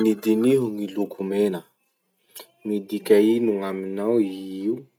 Dinidiniho gny loko mena. Midika ino gn'aminao io?